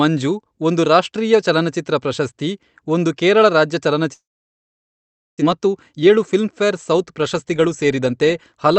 ಮಂಜು, ಒಂದು ರಾಷ್ಟ್ರೀಯ ಚಲನಚಿತ್ರ ಪ್ರಶಸ್ತಿ, ಒಂದು ಕೇರಳ ರಾಜ್ಯ ಚಲನಚಿತ್ರ ಮತ್ತು ಏಳು ಫಿಲ್ಮ್ಫೇರ್ ಸೌತ್ ಪ್ರಶಸ್ತಿಗಳು ಸೇರಿದಂತೆ